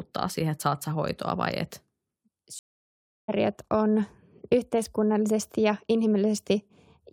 vaikuttaa siihen, että saat sä hoitoa vai et. Syömishäiriöt on yhteiskunnallisesti ja inhimillisesti